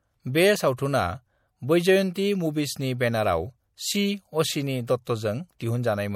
बे सावथुना वैजयंती मूवीजनि बैनराव सी. अश्विनी दत्तजों दिहुनजानायमोन।